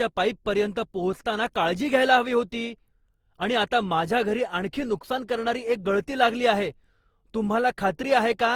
पाईपपर्यंत पोहोचताना काळजी घ्यायला हवी होती, आणि आता माझ्या घरी आणखी नुकसान करणारी एक गळती लागली आहे! तुम्हाला खात्री आहे का